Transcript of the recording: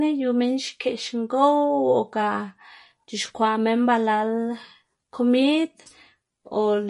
yu minn xkeꞌx ngow o ga c̲h̲ixkwaꞌ minn balal komid o